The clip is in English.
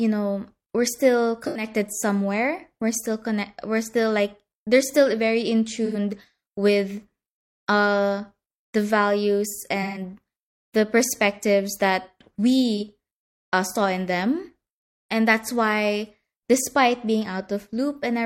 you know, we're still connected somewhere. We're still connect we're still like they're still very in tuned with uh the values and the perspectives that we uh, saw in them. And that's why despite being out of loop and